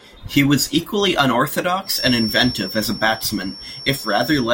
He was equally unorthodox and inventive as a batsman, if rather less